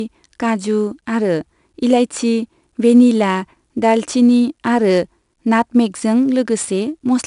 काजु आरो इलायची, भेनिला, दालचिनी आरो नाटमेगजों लोगोसे